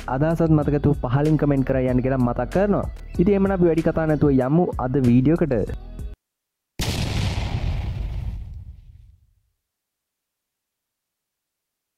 අදහසත් මතක තුව පහලින් කමෙන්ට් කරලා යන්න කියලා මතක් කරනවා. ඉතින් එමනම් අපි වැඩි කතා නැතුව යමු අද වීඩියෝ එකට.